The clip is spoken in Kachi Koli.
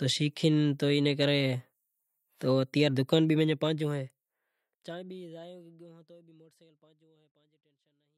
گیو۔ چیاں بھی زاں تو موٹر سینکل پانجو ہوئے کائیں ٹینشن ناں